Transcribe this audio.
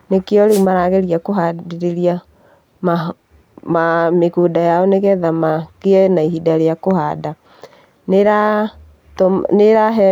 nĩkĩo rĩu marageria kũharĩrĩria mĩgũnda yao nĩgetha magĩe na ihinda rĩa kũhanda . Nĩĩrahe